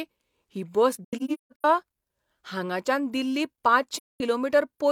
ही bus Delhi वता? हांगाच्यान दिल्ली पांचशे किलोमीटर